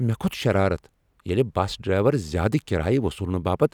مےٚ کھوٚت شرارتھ ییٚلہ بس ڈریور زیٛادٕ کرایہ وصوٗلنہٕ باپت